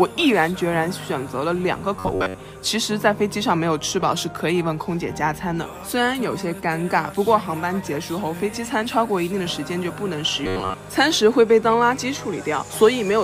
我毅然决然选择了两个口味。其实，在飞机上没有吃饱是可以问空姐加餐的，虽然有些尴尬，不过航班结束后，飞机餐超过一定的时间就不能食用了，餐食会被当垃圾处理掉，所以没有